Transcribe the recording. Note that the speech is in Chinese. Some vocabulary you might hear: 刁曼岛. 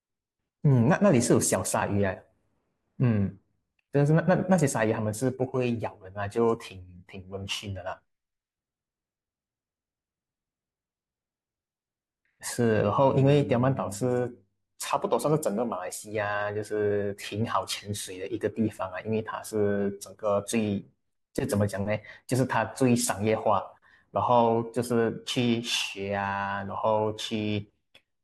嗯，那那里是有小鲨鱼啊，嗯，但是那那那些鲨鱼它们是不会咬人啊，就挺挺温驯的啦。是，然后因为刁曼岛是差不多算是整个马来西亚就是挺好潜水的一个地方啊，因为它是整个最就怎么讲呢，就是它最商业化，然后就是去学啊，然后去